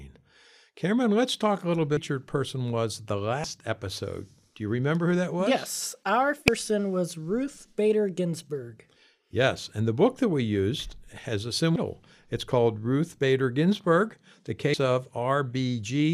Cameron, let's talk a little bit featured person was the last episode. Do you remember who that was? Yes. Our person was Ruth Bader Ginsburg. Yes. And the book that we used has a similar title. It's called Ruth Bader Ginsburg The Case of RBG